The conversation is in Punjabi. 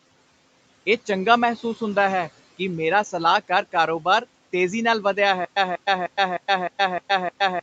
ਇਹ ਚੰਗਾ ਮਹਿਸੂਸ ਹੁੰਦਾ ਹੈ ਕੀ ਮੇਰਾ ਸਲਾਹਕਾਰ ਕਾਰੋਬਾਰ ਤੇਜ਼ੀ ਨਾਲ ਵਧਿਆ ਹੈ,